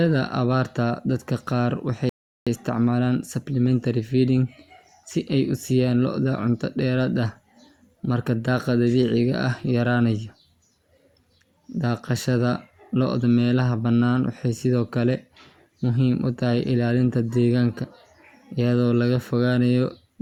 abaarta, dadka qaar waxay isticmaalaan supplementary feeding si ay u siiyaan lo’da cunto dheeraad ah marka daaqa dabiiciga ah yaraanayo. Dhaqashada lo’da meelaha bannaan waxay sidoo kale muhiim u tahay ilaalinta deegaanka iyadoo laga fogaanayo